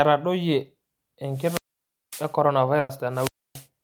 Etadoyie koronavirus tena